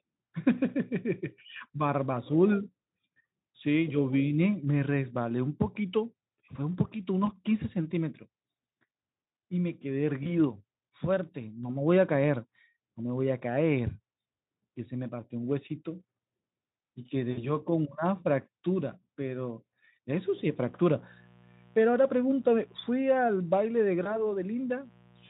barba azul. Sí, yo vine, me resbalé un poquito, fue un poquito, unos 15 centímetros, y me quedé erguido, fuerte, no me voy a caer, no me voy a caer, que se me partió un huesito y quedé yo con una fractura, pero eso sí es fractura. Pero ahora pregúntame, ¿fui al baile de de Linda?